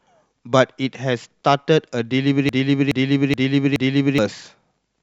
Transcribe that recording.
but it has started a delivery numbers